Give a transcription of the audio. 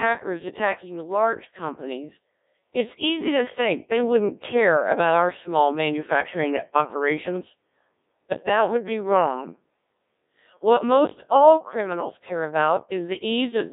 hackers attacking large companies, it's easy to think they wouldn't care about our small manufacturing operations, but that would be wrong. What most all criminals care about is the ease of